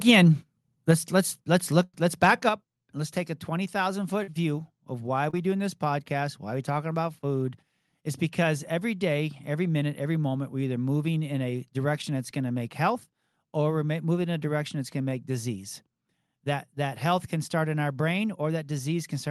again, let's let's let's look let's back up. Let's take a twenty thousand foot view of why we doing this podcast, why we talking about food. is because every day, every minute, every moment, we're either moving in a direction that's going to make health, or we're moving in a direction that's going to make disease. That that health can start in our brain, or that disease can start